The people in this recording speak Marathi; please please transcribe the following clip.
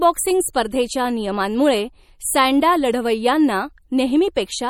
किकबॉक्सिंग स्पर्धेच्या नियमांमुळे, सँडा लढवय्यांना नेहमीपेक्षा